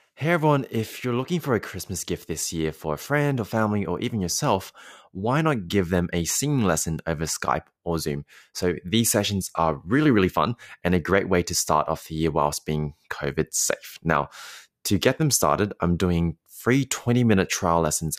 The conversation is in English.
Hey everyone, if you're looking for a Christmas gift this year for a friend or family or even yourself, why not give them a singing lesson over Skype or Zoom? So these sessions are really, really fun and a great way to start off the year whilst being COVID safe. Now, to get them started, I'm doing free 20 minute trial lessons